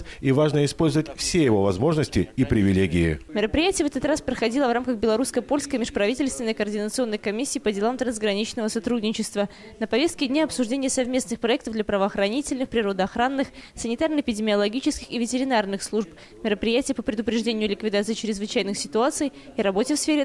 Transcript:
и важно использовать все его возможности и привилегии. Мероприятие в этот раз проходило в рамках Белорусско-Польской межправительственной координационной комиссии по делам трансграничного сотрудничества. На повестке дня обсуждение совместных проектов для правоохранительных, природоохранных, санитарно-эпидемиологических и ветеринарных служб, мероприятия по предупреждению ликвидации чрезвычайных ситуаций и работе в сфере